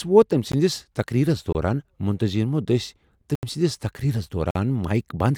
ووت تمہِ سندِس تقریرس دوران منتظمینو دٕسۍ تمہِ سندِس تقریرس دوران مایك بند